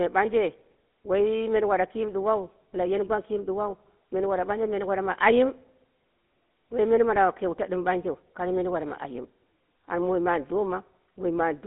ɓanje woi menwara ki mɨ ɗuwau bɨla yani gwang ki mɨ ɗuwaiu, menwara ma keuta dɨmɨu kare menwara ma ayim, ai muuime an doma muuime an